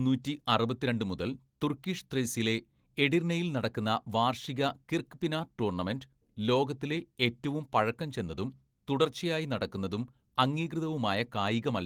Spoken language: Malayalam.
മുന്നൂറ്റി അറുപത്തിരണ്ട് മുതൽ തുർക്കിഷ് ത്രേസിലെ എഡിർനെയിൽ നടക്കുന്ന വാർഷിക കിർക്പിനാർ ടൂർണമെൻ്റ്, ലോകത്തിലെ ഏറ്റവും പഴക്കം ചെന്നതും തുടർച്ചയായി നടക്കുന്നതും അംഗീകൃതവുമായ കായിക